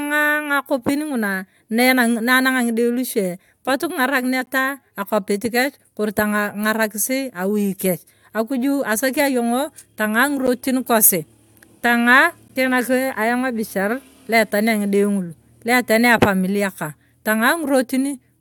tanang’a ng’akopin ng’una luanang’a ng’ide luche, potu king’ara kineta akopit kech ori kingarakisi awui kech akuju asakiang yong’o tang’aa ng’irotin kosi, tang’a kiinak ayona ebichar luetani ng’ide ng’ulu, luetani atamilia kang, tang’aa ng’irotin